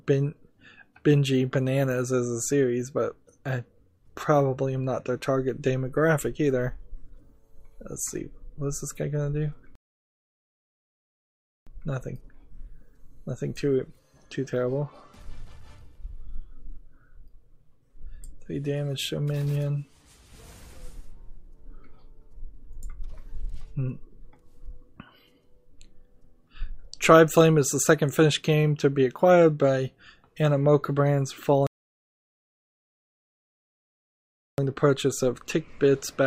Bin- Benji Bananas as a series, but I probably am not their target demographic either. Let's see, what's this guy gonna do? Nothing. Nothing too too terrible. Three damage to minion. Hmm. Tribe Flame is the second finished game to be acquired by Animoca Brands following the purchase of Tickbits